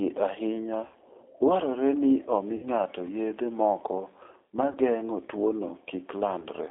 ahinya, dwarore ni omi ng'ato yedhe moko ma geng'o tuwono kik landre.